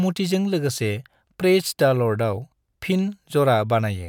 ममूटीजों लोगोसे praise the' लर्डआव फिन ज'रा बानायो।